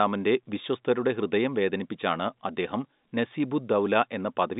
രണ്ടാമൻ്റെ വിശ്വസ്തരുടെ ഹൃദയം വേദനിപ്പിച്ചാണ് അദ്ദേഹം നസീബുദ്ദൗല എന്ന പദവി